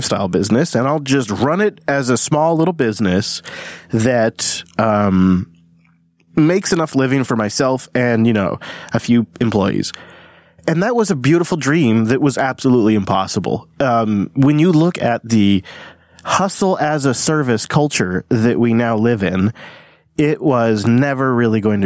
lifestyle business, and I'll just run it as a small little business that um, makes enough living for myself and you know a few employees. And that was a beautiful dream that was absolutely impossible. Um, when you look at the hustle as a service culture that we now live in, it was never really going to